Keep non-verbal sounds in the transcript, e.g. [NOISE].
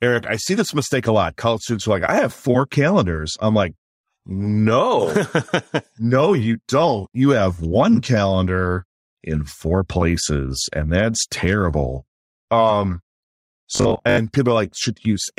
Erik, I see this mistake a lot. College students are like, I have four calendars. I'm like, no, [LAUGHS] no, you don't. You have one calendar in four places, and that's terrible. Um, so, and people are like, should use